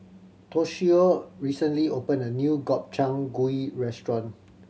Toshio recently opened a new Gobchang Gui Restaurant